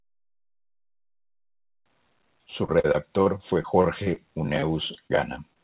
Su redactor fue Jorge Huneeus Gana.